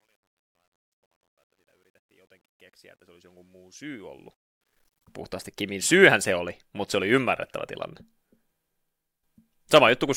olihan se nyt aivan uskomatonta, että sitä yritettiin jotenkin keksiä, että se olisi jonkun muun syy ollut. Puhtaasti Kimin syyhän se oli, mutta se oli ymmärrettävä tilanne. Sama juttu kuin